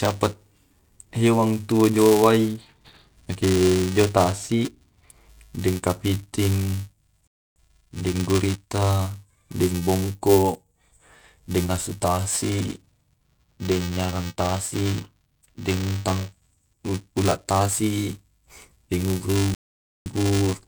mudasyapat hewang tuo jo wai nakke jo tassi Deng kapiting, deng gurita, deng bongko, deng asu tasi, deng nyarang tasi, deng tang u ula tasi, deng ubur-ubur,